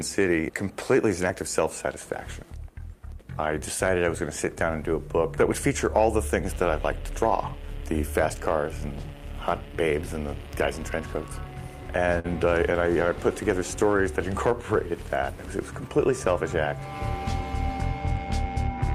City completely as an act of self-satisfaction. I decided I was going to sit down and do a book that would feature all the things that I like to draw. The fast cars and hot babes and the guys in trench coats. And, uh, and I, I, put together stories that incorporated that. It was, it was a completely selfish act.